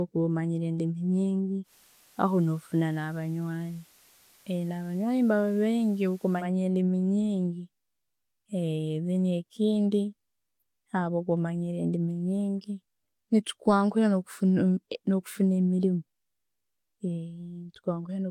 bwokuba omanyire endiimi nyingi, aho no funa nabanywani. Nabanywani nebabaigi bwo kumanya endimi nyingi. Then ekindi, bwokuba omanyire endimi nyingi, nichikwanguhira no'kufuna no'kufuna nemirimu, Nechikwanguhira